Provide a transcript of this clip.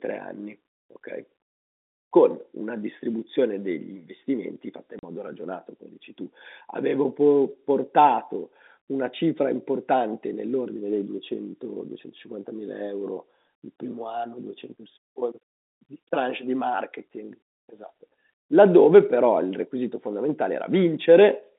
tre anni, ok? con una distribuzione degli investimenti fatta in modo ragionato, come dici tu. Avevo po- portato una cifra importante nell'ordine dei 200-250 mila euro il primo anno, 200 il secondo, di tranche di marketing, esatto laddove però il requisito fondamentale era vincere